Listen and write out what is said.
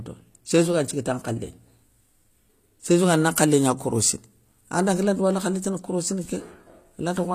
khotondi, sérssou gayéy an nthiki ta nkhalé gna, sérssou ga yéy ana nkhalé gna korossini, andanké lanti wandi khalé tane korossini kénŋa, lanti